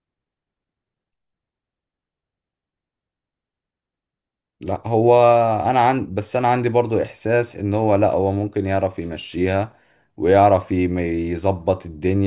لا هو انا عن بس انا عندي برضو احساس ان هو لا هو ممكن يعرف يمشيها ويعرف يم- يظبط الدنيا